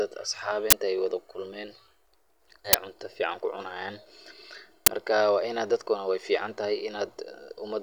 dad asxaab eh aay wada kulmeen, aay cunto fican ku cunaayan, marka inaad dadka waay ficantahay inaay umada